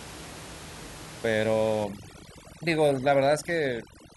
pero Digo, la verdad es que